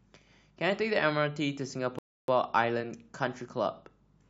can I take the M R T to Singapore Island Country Club